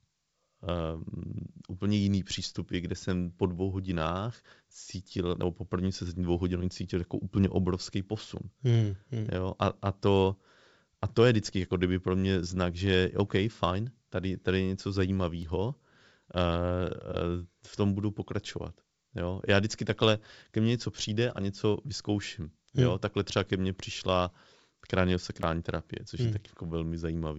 Ehm, úplně jiný přístupy, kde jsem po dvou hodinách cítil, nebo po první se dvou hodinách cítil jako úplně obrovský posun. Hmm, hmm. Jo? A, a, to, a to je vždycky jako kdyby pro mě znak, že OK, fajn, tady, tady je něco zajímavého, uh, eh, uh, eh, v tom budu pokračovat. Jo? Já vždycky takhle, ke mně něco přijde a něco vyzkouším. Hmm. Jo? Takhle třeba ke mně přišla se krání terapie, což hmm. je taky jako velmi zajímavý.